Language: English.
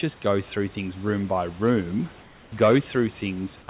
just go through things room by room, go through things